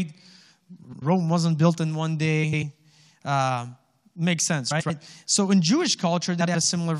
Rome wasn't built in one day. Uh, makes sense, right? So in Jewish culture, they had a similar